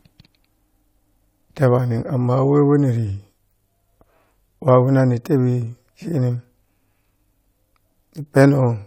teɓani amma wehwo naraghi wawenan ni tebɓe khinin ni pheno